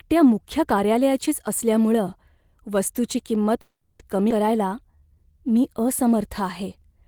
एकट्या मुख्य कार्यालयाचीच असल्यामुळं वस्तूची किंमत कमी करायला मी असमर्थ आहे,